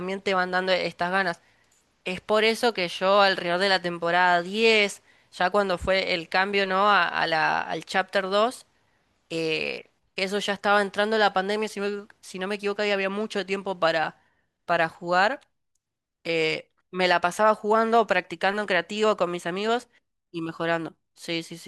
también te van dando estas ganas. Es por eso que yo alrededor de la temporada 10, ya cuando fue el cambio, ¿no? A, a la, al Chapter 2, eh, eso ya estaba entrando la pandemia, si no, si no me equivoco, y había mucho tiempo para, para jugar eh, me la pasaba jugando, practicando en creativo con mis amigos y mejorando. Sí, sí,